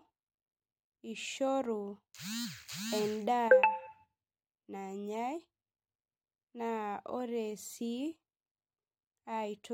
ishoru endaa nanyae na ore si